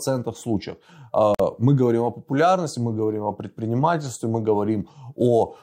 да. случаев. А, мы говорим о популярности, мы говорим о предпринимательстве, мы говорим о